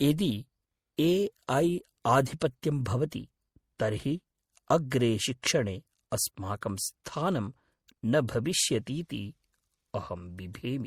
यदि ए.ऐ. आधिपत्यं भवति तर्हि अग्रे शिक्षणे अस्माकं स्थानं न भविष्यतीति अहं बिभेमि।